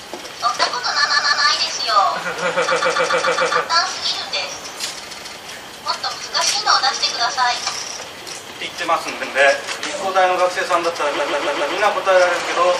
んなことないですよ簡単すぎるですもっと難しいのを出してくださいって言ってますんで立工大の学生さんだったらみんな答えられるけど